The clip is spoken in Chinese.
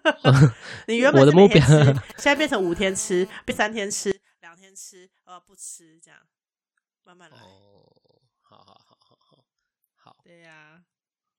你原本的目标现在变成五天吃，变三天吃，两天吃，呃，不吃，这样慢慢来。哦，好好好好好好，对呀。